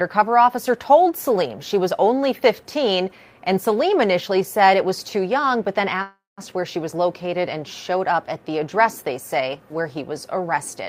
undercover officer told Salim she was only 15 and Salim initially said it was too young, but then asked where she was located and showed up at the address, they say, where he was arrested.